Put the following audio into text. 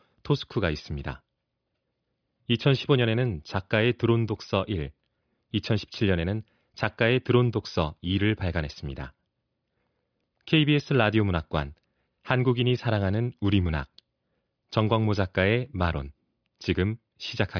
토스쿠가 있습니다. 2015년에는 작가의 드론 독서 1, 2017년에는 작가의 드론 독서 2를 발간했습니다. KBS 라디오 문학관 한국인이 사랑하는 우리 문학 정광모 작가의 마론 지금